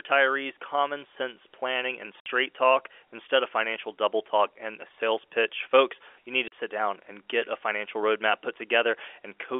retirees, common sense planning and straight talk instead of financial double talk and a sales pitch. Folks, you need to sit down and get a financial roadmap put together, and